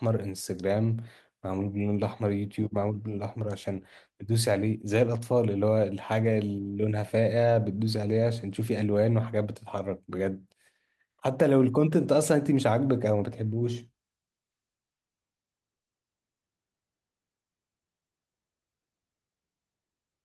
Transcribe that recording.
انستجرام معمول باللون الأحمر يوتيوب معمول باللون الأحمر عشان بتدوسي عليه زي الأطفال اللي هو الحاجة اللي لونها فاقع بتدوسي عليها عشان تشوفي ألوان وحاجات بتتحرك بجد حتى لو الكونتنت أصلا انت مش عاجبك أو ما بتحبوش